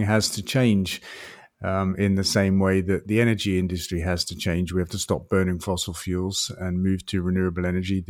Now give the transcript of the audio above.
has to change. Um, in the same way that the energy industry has to change. We have to stop burning fossil fuels and move to renewable energy.